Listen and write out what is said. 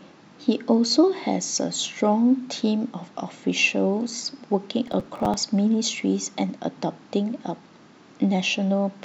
he also has A strong team of officials working across ministries and adopting A national